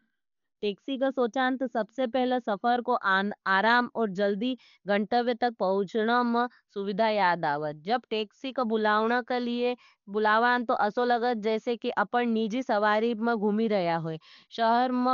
टेक्सी का सोचान तो सबसे पहले सफर को आराम और जल्दी गंटवे तक पहुँचना में सुविधा याद आवत। जब टेक्सी का बुलावना कलिये बुलावान तो असो लगत जैसे की अपन नीजी सवारी में घूमी रहा होई। शहर में